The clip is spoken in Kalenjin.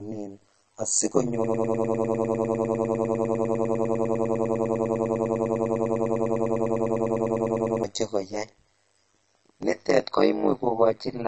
asikonyorchi yoche konai koyai nitet koimuch kokochi